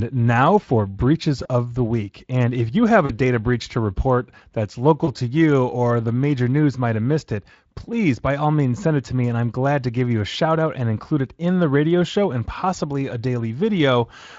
now for breaches of the week. And if you have data breach to report that's local to you or the major news might have missed, missed it, please by all means send it to me and I'm glad to give you a shout out and include it in the radio show and possibly a daily video.